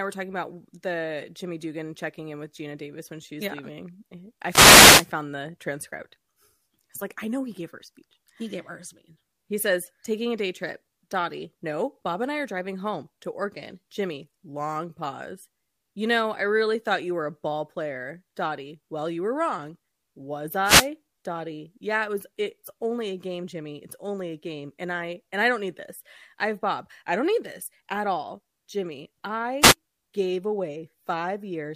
were talking about the Jimmy Dugan checking in with Geena Davis when she was yeah. leaving, eh, I found the I found the transcript. It's like I know he gave her a speech. He gave her a speech. He says, taking a day trip. Dottie, no, Bob and I are driving home to Oregon. Jimmy, long pause. You know, I really thought you were a ball player. Dottie, well, you were wrong was I? Dottie. Yeah, it was it's only a game, Jimmy. It's only a game. And I and I don't need this. I have Bob. I don't need this at all. Jimmy, I gave away five years